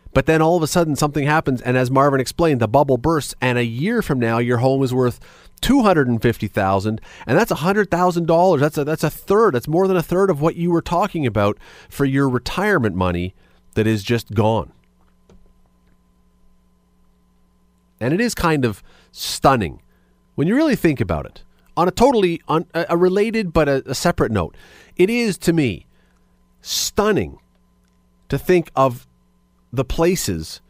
But then all of a sudden something happens, and as Marvin explained, the bubble bursts, and a year from now your home is worth two hundred and fifty thousand, and that's hundred thousand dollars. That's a that's a third. That's more than a third of what you were talking about for your retirement money that is just gone. And it is kind of stunning when you really think about it. On a totally on a related but a, a separate note, it is to me stunning to think of the places